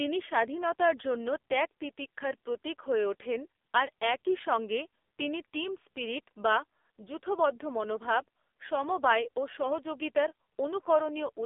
তিনি স্বাধীনতার জন্য ত্যাগ তিতিক্ষার প্রতীক হয়ে ওঠেন, আর একই সঙ্গে তিনি টিম স্পিরিট বা যূথবদ্ধ মনোভাব, সমবায় ও সহযোগিতার অনুকরণীয়